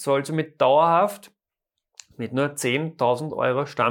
soll somit dauerhaft mit nur 10.000 Euro